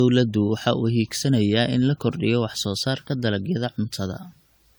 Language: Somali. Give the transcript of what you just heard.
dawladdu waxa uu higsanayaa in la kordhiyo wax soo saarka dalagyada cuntada.